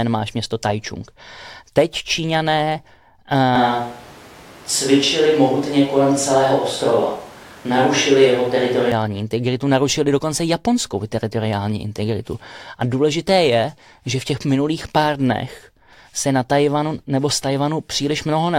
máš město Taichung. Teď Číňané uh, cvičili mohutně kolem celého ostrova. Narušili jeho teritoriální integritu, narušili dokonce japonskou teritoriální integritu. A důležité je, že v těch minulých pár dnech se na Tajvanu nebo z Tajvanu příliš mnoho